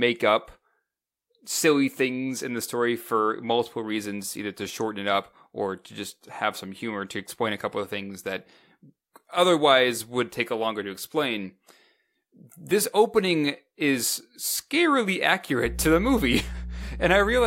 make up silly things in the story for multiple reasons, either to shorten it up or to just have some humor to explain a couple of things that otherwise would take a longer to explain. This opening is scarily accurate to the movie. And I realized